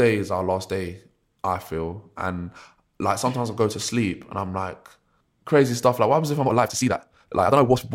day is our last day, I feel. And like sometimes I go to sleep and I'm like crazy stuff. Like what happens if I'm not alive to see that? Like I don't know what's